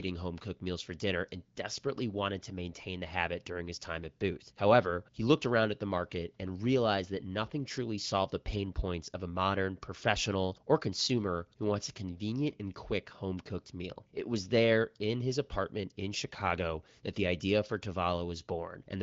eating home cooked meals for dinner and desperately wanted to maintain the habit during his time at Booth. However, he looked around at the market and realized that nothing truly solved the pain points of a modern professional or consumer who wants a convenient and quick home cooked meal. It was there in his apartment in Chicago that the idea for Tovala was born, and